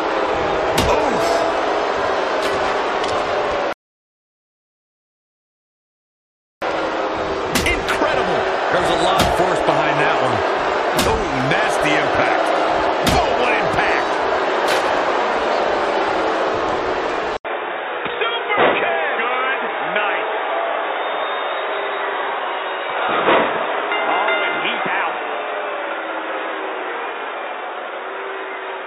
Oh. Incredible. There's a lot of force